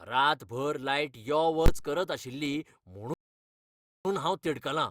रातभर लायट यो वच करत आशिल्ली म्हणून हांव तिडकलां.